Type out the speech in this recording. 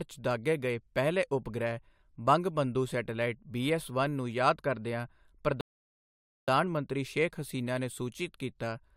'ਚ ਦਾਗ਼ੇ ਗਏ ਪਹਿਲੇ ਉਪਗ੍ਰਹਿ ਬੰਗਬੰਧੂ ਸੈਟੇਲਾਇਟ ਬੀਐੱਸ1 ਨੂੰ ਯਾਦ ਕਰਦਿਆਂ ਪ੍ਰਧਾਨ ਮੰਤਰੀ ਸ਼ੇਖ਼ ਹਸੀਨਾ ਨੇ ਸੂਚਿਤ ਕੀਤਾ